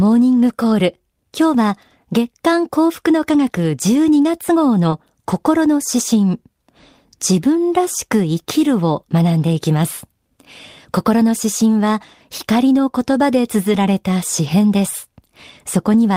モーニングコール今日は月刊幸福の科学12月号の心の指針自分らしく生きるを学んでいきます心の指針は光の言葉で綴られた詩編ですそこには